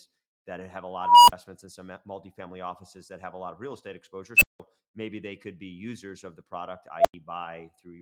that have a lot investments in some multifamily offices that have a lot of real estate exposure. So maybe they could be users of the product, i.e., buy through